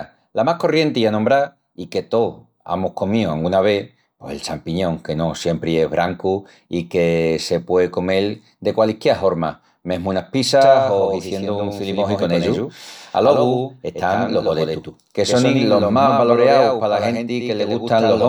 La más corrienti i anombrá, i que tous amus comíu anguna vés, pos el champiñón que no siempri es brancu i que se puei comel de qualisquiá horma, mesmu enas pizzas o hiziendu un cilimoji con ellus. Alogu están los boletus, que sonin los más valoreaus pala genti que le gustan los